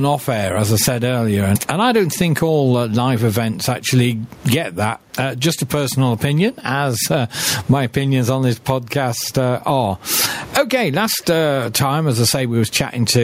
off air, as I said earlier. And I don't think all uh, live events actually get that. Uh, just a personal opinion, as uh, my opinions on this podcast are. Okay, last uh, time, as I say, we was chatting